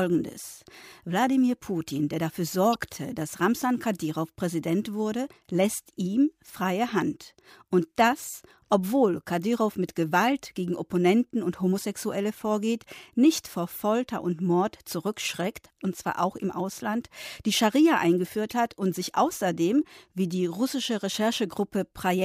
folgendes. Wladimir Putin, der dafür sorgte, dass Ramsan Kadyrov Präsident wurde, lässt ihm freie Hand. Und das, obwohl Kadyrov mit Gewalt gegen Opponenten und Homosexuelle vorgeht, nicht vor Folter und Mord zurückschreckt, und zwar auch im Ausland, die Scharia eingeführt hat und sich außerdem, wie die russische Recherchegruppe Projekt